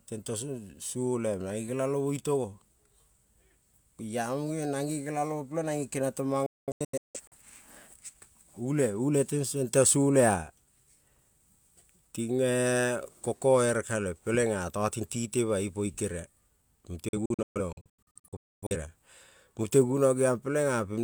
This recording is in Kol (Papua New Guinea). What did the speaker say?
to song sole nelalomo peleng nane kenion ton mana e ule tento song sole a koko ere kale totiniti te baipo i keria mute guno te ong ipo i keria mute guno peleng